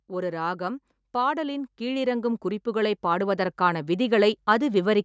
ஒரு ராகம் பாடலின் கீழிறங்கும் குறிப்புகளை பாடுவதற்கான விதிகளை அது